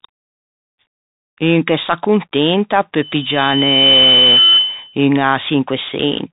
Un ch'o s'accontenta o peu piggiâne unna çinqueçento.